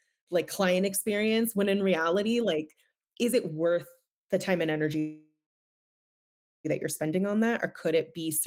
like client experience when in reality like is it worth the time and energy that you're spending on that or could it be